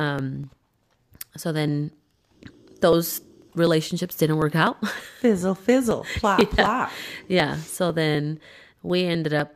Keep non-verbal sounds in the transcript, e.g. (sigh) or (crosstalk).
Um, so then those relationships didn't work out. (laughs) fizzle, fizzle, plop, yeah. plop. Yeah. So then we ended up